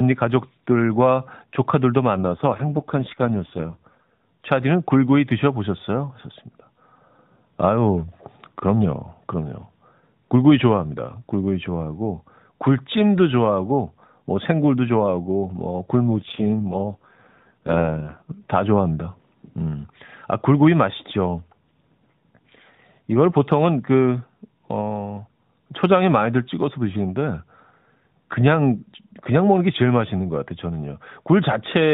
언니 가족들과 조카들도 만나서 행복한 시간이었어요. 차디는 굴구이 드셔보셨어요? 하셨습니다. 아유, 그럼요, 그럼요. 굴구이 좋아합니다. 굴구이 좋아하고 굴찜도 좋아하고 뭐 생굴도 좋아하고 뭐 굴무침 뭐다 좋아합니다. 음. 아 굴구이 맛있죠. 이걸 보통은 그 어, 초장에 많이들 찍어서 드시는데 그냥 그냥 먹는 게 제일 맛있는 것 같아요. 저는요. 굴 자체가